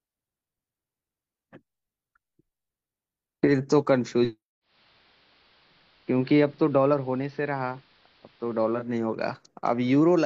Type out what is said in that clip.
फिर तो कंफ्यूज क्योंकि अब तो डॉलर होने से रहा अब तो डॉलर नहीं होगा अब यूरो